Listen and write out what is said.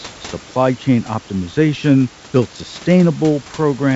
supply chain optimization, built sustainable programs,